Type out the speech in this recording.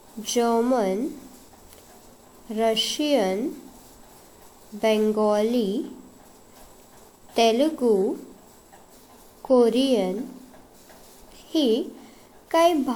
German, Russian, Bengali, Telugu, Korean हे काई